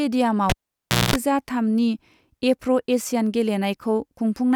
स्टेडियामआव नैरोजा थामनि एफ्र' एशियान गेलेनायखौ खुंफुंनाय